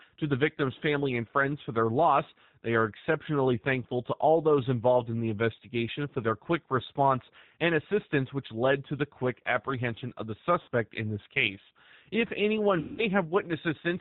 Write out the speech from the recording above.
to the victim's family and friends for their loss. They are exceptionally thankful to all those involved in the investigation for their quick response and assistance, which led to the quick apprehension of the suspect in this case. If anyone have witnessed this